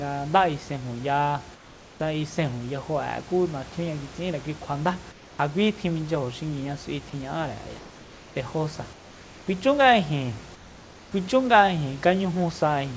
nda isenjunya tsa isenju yajo'e ku natjunia kitsi'inre kui kjuanda ja kui tjiminchyajo xinguiña s'ui tjiña'are ayajnu tejo sa kjuichunga ijin kjuichunga ijin kañuju sa